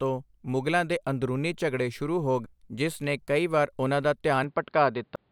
ਤੋਂ, ਮੁਗਲਾਂ ਦੇ ਅੰਦਰੂਨੀ ਝਗੜੇ ਸ਼ੁਰੂ ਹੋ ਜਿਸ ਨੇ ਕਈ ਵਾਰ ਉਨ੍ਹਾਂ ਦਾ ਧਿਆਨ ਭਟਕਾ ਦਿੱਤਾ।